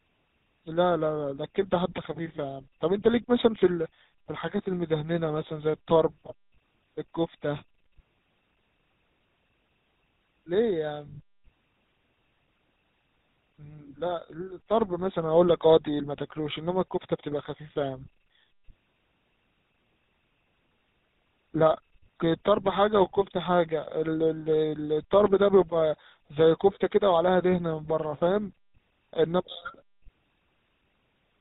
لا لا لا ده الكبدة حتى خفيفة يا عم طب أنت ليك مثلا في ال- في الحاجات المدهننة مثلا زي الطرب الكفتة ليه يا عم مم، لا الطرب مثلا أقول لك اه دي ما تاكلوش إنما الكفتة بتبقى خفيفة يا عم لا الطرب حاجة والكفتة حاجة ال- ال- ال- الطرب ده بيبقى زي كفتة كده وعليها دهنة من بره فاهم إنما